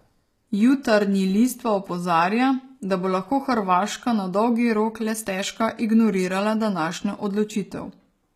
Jutarnji list pa opozarja, da bo lahko Hrvaška na dolgi rok le stežka ignorirala današnjo odločitev.